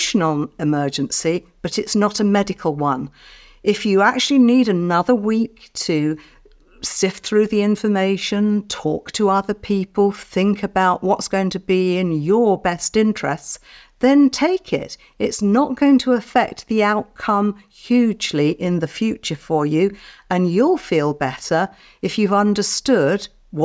emotional emergency, but it's not a medical one. If you actually need another week to sift through the information, talk to other people, think about what's going to be in your best interests, then take it. It's not going to affect the outcome hugely in the future for you, and you'll feel better if you've understood